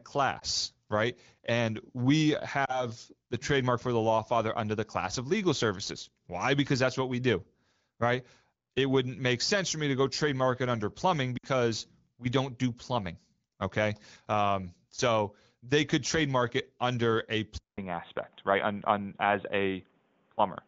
class, right? And we have the trademark for the Law Father under the class of legal services. Why? Because that's what we do, right? It wouldn't make sense for me to go trademark it under plumbing because we don't do plumbing, okay? Um, so they could trademark it under a plumbing aspect, right? On, on as a plumber.